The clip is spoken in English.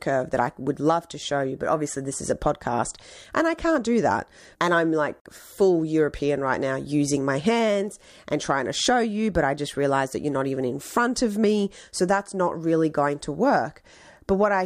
curve that I would love to show you, but obviously this is a podcast and I can't do that. And I'm like full European right now using my hands and trying to show you, but I just realized that you're not even in front of me. So that's not really going to work. But what